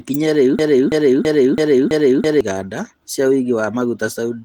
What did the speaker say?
Ikinya rĩu igaanda cia wũigi wa maguta Saudia